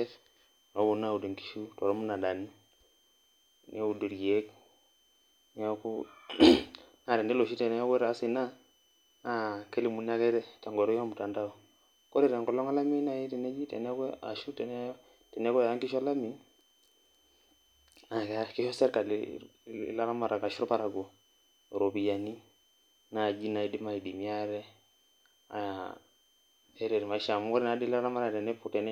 oponu aaud nkishu tormunadani neosh nkishu neaku teneloboshibtenwakubetaase ina nakelimuni ake tenkoitoi ormtandao, ore teneaku eyawa nkishu olamaleyu na kisho serkali laramatak ashu irparakuo ropiyani naidim araretie aate amu ore laramatak tenee